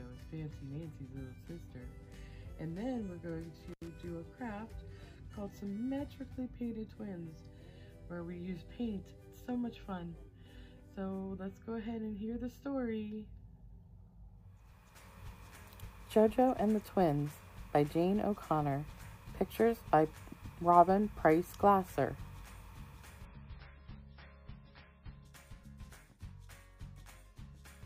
is Fancy Nancy's little sister. And then we're going do a craft called Symmetrically Painted Twins where we use paint so much fun. So let's go ahead and hear the story. JoJo and the Twins by Jane O'Connor. Pictures by Robin Preiss Glasser.